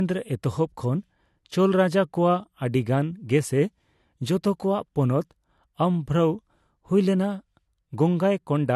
ᱮᱛᱚᱦᱚᱵ ᱠᱷᱚᱱ ᱪᱳᱞ ᱨᱟᱡᱟ ᱠᱚᱣᱟᱜ ᱟᱹᱰᱤᱜᱟᱱ ᱜᱮ ᱥᱮ ᱡᱚᱛᱚ ᱠᱚᱣᱟᱜ ᱯᱚᱱᱚᱛ ᱟᱢᱵᱷᱨᱟᱹᱣ ᱦᱩᱭᱞᱮᱱᱟ ᱜᱚᱝᱜᱟᱭᱠᱳᱱᱰᱟ